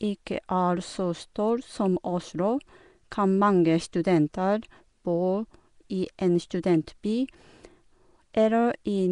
ikke er så stor som Oslo, kan mange studenter bo i en studentby eller i